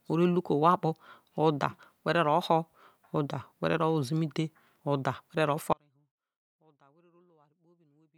ore ru ke ohwo akpo otha who re ho otha who ro weze imidhe otha who ro foro bi